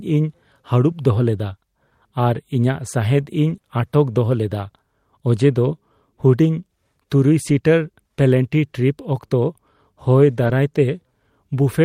ᱤᱧ ᱦᱟᱹᱲᱩᱵ ᱫᱚᱦᱚ ᱞᱮᱫᱟ ᱟᱨ ᱤᱧᱟᱹᱜ ᱥᱟᱸᱦᱮᱫ ᱤᱧ ᱟᱴᱚᱠ ᱫᱚᱦᱚ ᱞᱮᱫᱟ ᱚᱡᱮᱫᱚ ᱦᱩᱰᱤᱧ ᱖ᱼᱥᱤᱴᱟᱨ ᱯᱞᱮᱱᱴᱤ ᱴᱨᱤᱯ ᱚᱠᱛᱚ ᱦᱚᱭ ᱫᱟᱨᱟᱭᱛᱮ ᱵᱩᱯᱷᱮᱴ